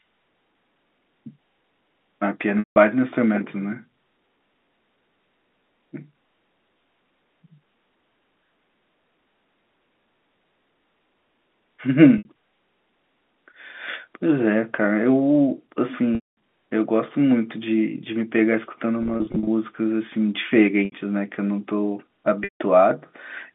A pia bate no instrumento, né? Pois é, cara, eu, assim, eu gosto muito de, de me pegar escutando umas músicas, assim, diferentes, né, que eu não tô habituado.